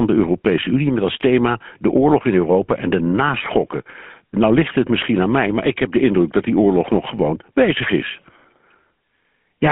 de Europese Unie met als thema de oorlog in Europa en de naschokken. Nou ligt het misschien aan mij, maar ik heb de indruk dat die oorlog nog gewoon bezig is. Ja,